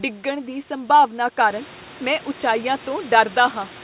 ਡਿੱਗਣ ਦੀ ਸੰਭਾਵਨਾ ਕਾਰਨ ਮੈਂ ਉਚਾਈਆਂ ਤੋਂ ਡਰਦਾ ਹਾਂ।